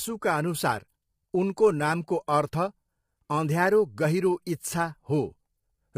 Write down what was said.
बासुका अनुसार उनको नामको अर्थ 'अँध्यारो गहिरो इच्छा' हो